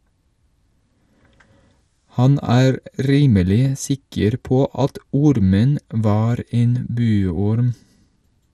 Han er rimelig sikker på at ormen var en buorm.